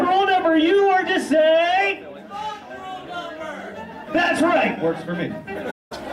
number. You are to say... That's right. Works for me.